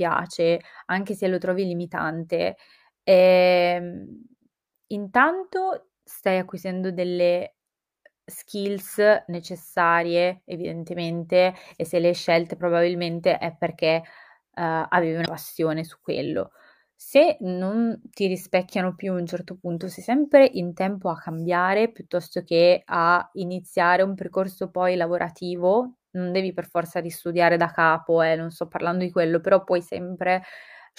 piace, anche se lo trovi limitante, ehm, intanto stai acquisendo delle skills necessarie, evidentemente, e se le hai scelte probabilmente è perché, ehm, avevi una passione su quello. Se non ti rispecchiano più a un certo punto, sei sempre in tempo a cambiare piuttosto che a iniziare un percorso poi lavorativo non devi per forza ristudiare da capo, eh, non sto parlando di quello, però puoi sempre